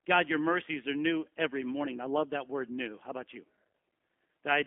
God, your mercies are new every morning. I love that word new. How about you? The